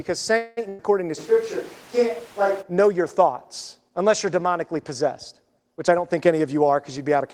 because Satan, according to Scripture, can't like know your thoughts unless you're demonically possessed, which I don't think any of you are because you'd be out of